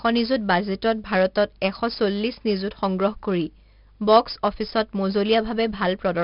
নিযুত বাজেটত ভাৰতত এশ চল্লিছ নিযুত সংগ্ৰহ কৰি বক্স অফিচত মজলীয়া ভাৱে ভাল